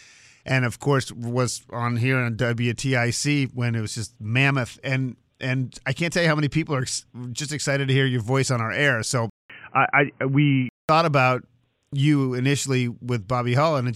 and of course was on here on WTIC when it was just mammoth and and I can't tell you how many people are ex- just excited to hear your voice on our air. So I, I we thought about you initially with Bobby Hull, and it